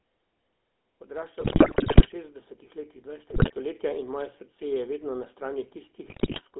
Odraščal sem namreč v šestdesetih letih dvajsetega stoletja, in moje srce je vedno na strani tistih, ki s